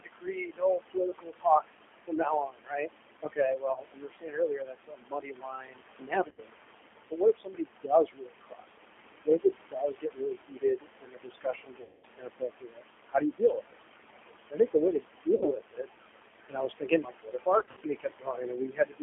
decree no political talk from now on, right? Okay, well, we were saying earlier that's a muddy line to navigate. But what if somebody does really cross it? What if it does get really heated and the discussion gets inappropriate? How do you deal with it? And I think the way to deal with it and I was thinking, like, what if our company kept growing and we had to deal